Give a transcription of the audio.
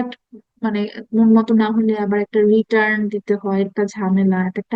মানে মন মতো না হলে আবার একটা রিটার্ন দিতে হয় একটা ঝামেলা এটা একটা